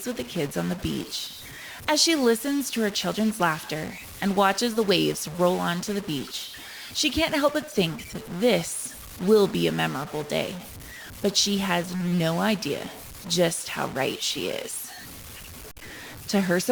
with the kids on the beach. As she listens to her children's laughter and watches the waves roll onto the beach, she can't help but think that this will be a memorable day. But she has no idea just how right she is. To her